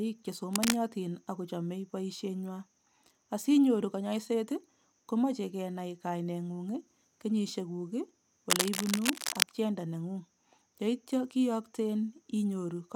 che somaniotin ak kochome boisienwa, asinyoru kanyaiset ii, komoche kenai kainengung ii, kenyisiekuk ii, oleibunu ak gender nengung. Yeityo keyokten inyoru